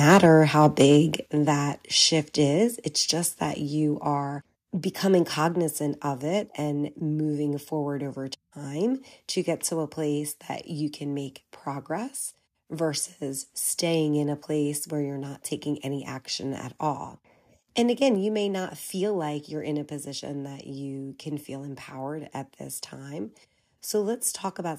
matter how big that shift is, it's just that you are becoming cognizant of it and moving forward over time to get to a place that you can make progress versus staying in a place where you're not taking any action at all. And again, you may not feel like you're in a position that you can feel empowered at this time. So let's talk about